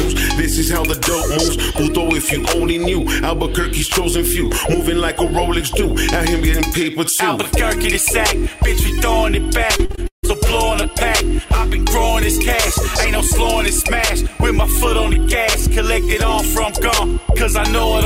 news, this is how the dope moves. Puto, if you only knew, Albuquerque's chosen few. Moving like a Rolex do, out here getting paper too. Albuquerque the Sac, bitch, we throwing it back. Hustle blowing the pack. I've been growing this cash. Ain't no slowing this smash. With my foot on the gas. Collected all from gone. Cause I know it